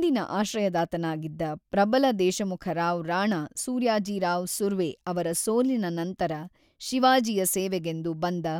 ಆಶ್ರಯದಾತನಾಗಿದ್ದ ಪ್ರಬಲ ದೇಶಮುಖ ರಾವ್ ರಾಣಾ ಸೂರ್ಯಾಜಿರಾವ್ ಸುರ್ವೆ ಅವರ ಸೋಲಿನ ನಂತರ ಶಿವಾಜಿಯ ಸೇವೆಗೆಂದು ಬಂದ